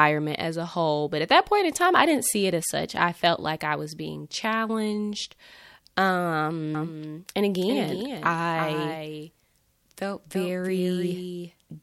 environment as a whole. But at that point in time, I didn't see it as such. I felt like I was being challenged. Um, and again, I felt very